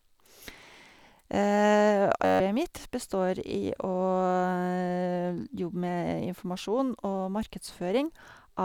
Arbeidet mitt består i å l jobbe med informasjon og markedsføring